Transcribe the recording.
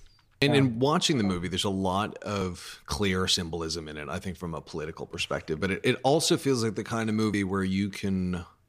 And yeah. in watching the movie, there's a lot of clear symbolism in it, I think, from a political perspective. But it, it also feels like the kind of movie where you can